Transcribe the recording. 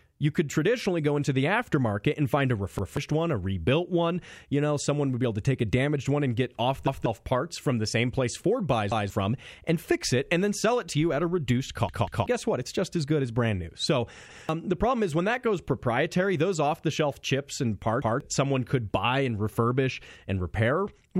you could traditionally go into the aftermarket and find a refurbished one, a rebuilt one. You know, someone would be able to take a damaged one and get off the shelf parts from the same place Ford buys them from and fix it and then sell it to you at a reduced cost. And guess what? It's just as good as brand new. So um, the problem is when that goes proprietary, those off the shelf chips and parts that someone could buy and refurbish and repair,